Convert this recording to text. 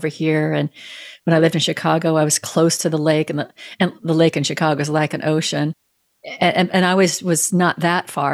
here, and when I lived in Chicago, I was close to the lake, and the and the lake in Chicago is like an ocean, and and I always was not that far